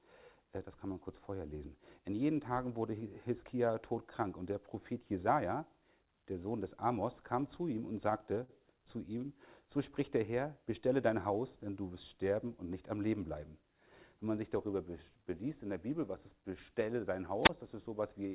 äh, das kann man kurz vorher lesen. In jenen Tagen wurde Hiskia todkrank und der Prophet Jesaja, der Sohn des Amos, kam zu ihm und sagte zu ihm, so spricht der Herr, bestelle dein Haus, denn du wirst sterben und nicht am Leben bleiben wenn man sich darüber beliest in der Bibel, was ist bestelle sein Haus, das ist sowas wie